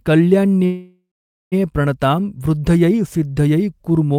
कल्याण्ये प्रणतां वृद्धयै सिद्धयै कुर्मो